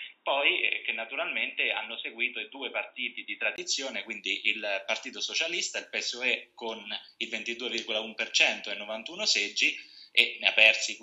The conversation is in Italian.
poi eh, che naturalmente hanno seguito i due partiti di tradizione, quindi il Partito Socialista, il PSOE con il 22,1% e 91 seggi, e ne ha persi